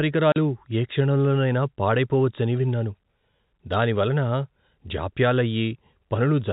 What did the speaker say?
పరికరాలు ఏ క్షణంలోనైనా పాడైపోవచ్చని విన్నాను. దాని వలన జాప్యాలయ్యి, పనులు